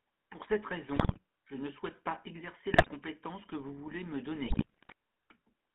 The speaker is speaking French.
Pour cette raison, je ne souhaite pas exercer la compétence que vous voulez me donner.